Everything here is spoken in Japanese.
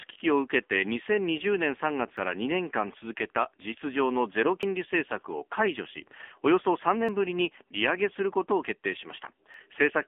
ス危機を受けて2020年3月から2年間続けた実情のゼロ金利政策を解除しおよそ3年ぶりに利上げすることを決定しました政策